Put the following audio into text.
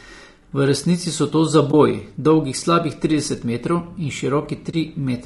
V resnici so to zaboji, dolgi slabih trideset metrov in široki tri